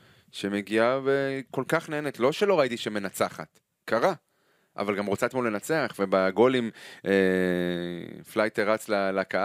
שמגיעה וכל כך נהנת לא שלא ראיתי שמנצחת, קרה. אבל גם רוצה אתמול לנצח, ובגולים אה, פלייטר רץ לקהל,